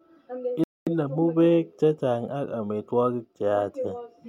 Inemu bek chechang ak amitwogik cheyaachen